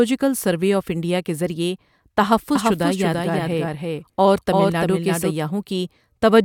survey of India کے ذریعے تحفظ شدہ یادگار ہے اور تمل ناڈو کے سیاحوں کی توجہ